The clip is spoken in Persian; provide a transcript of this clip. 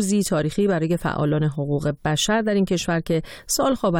تاریخی برای فعالان حقوق بشر در این کشور که سالها